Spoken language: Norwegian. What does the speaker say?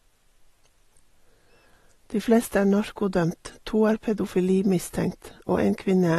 De fleste er narkodømt, to er pedofili-mistenkt og en kvinne